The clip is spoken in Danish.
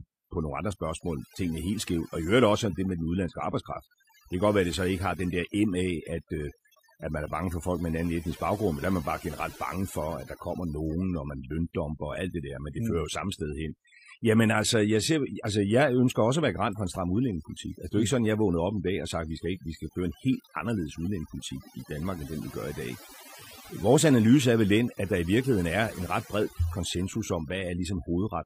på nogle andre spørgsmål tingene helt skævt, og i øvrigt også det med den udenlandske arbejdskraft. Det kan godt være, at det så ikke har den der M af, at øh, at man er bange for folk med en anden etnisk baggrund, men der er man bare generelt bange for, at der kommer nogen, når man løndumper og alt det der, men det mm. fører jo samme sted hen. Jamen altså, jeg, ser, altså, jeg ønsker også at være grand for en stram udlændingepolitik. Altså, det er jo ikke mm. sådan, jeg vågnede op en dag og sagde, at vi skal, ikke, vi skal føre en helt anderledes udlændingepolitik i Danmark, end den vi gør i dag. Vores analyse er vel den, at der i virkeligheden er en ret bred konsensus om, hvad er ligesom